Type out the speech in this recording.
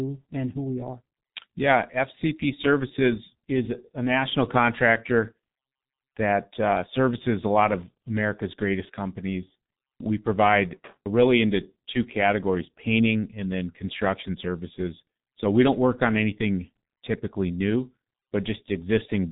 and who we are? Yeah, FCP Services is a national contractor that uh, services a lot of America's greatest companies. We provide really into two categories painting and then construction services. So we don't work on anything typically new, but just existing